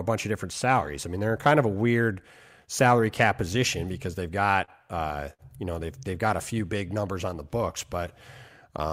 bunch of different salaries. I mean, they're in kind of a weird salary cap position because they've got uh, you know they've they've got a few big numbers on the books, but